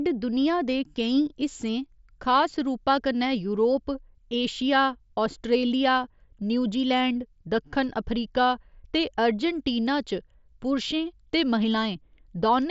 दुनिया दे केईं हिस्सें, खास रूपा कन्नै यूरोप, एशिया, आस्ट्रेलिया, न्यूजीलैंड, दक्खन अफ्रीका ते अर्जेंटीना च पुरशें ते महिलाएं दौने